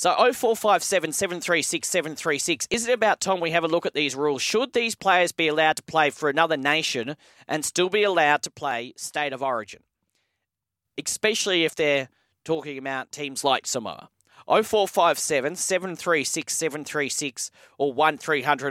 So 0457 736 736. Is it about time we have a look at these rules? Should these players be allowed to play for another nation and still be allowed to play state of origin? Especially if they're talking about teams like Samoa. 0457 736 736 or 1300